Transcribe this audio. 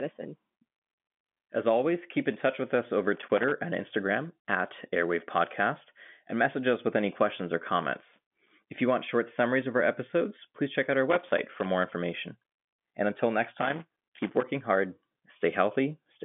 medicine. As always, keep in touch with us over Twitter and Instagram at Airwave Podcast and message us with any questions or comments. If you want short summaries of our episodes, please check out our website for more information. And until next time, keep working hard Stay healthy, stay